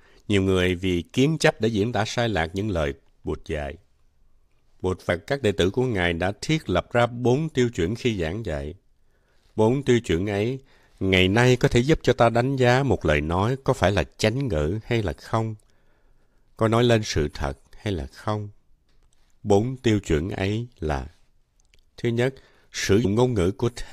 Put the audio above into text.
nhiều người vì kiến chấp đã diễn tả sai lạc những lời Bụt dạy – Bụt và các đệ tử của Ngài đã thiết lập ra bốn tiêu chuẩn khi giảng dạy. Bốn tiêu chuẩn ấy ngày nay có thể giúp cho ta đánh giá một lời nói có phải là chánh ngữ hay là không, có nói lên sự thật hay là không. Bốn tiêu chuẩn ấy là Thứ nhất, sử dụng ngôn ngữ của thế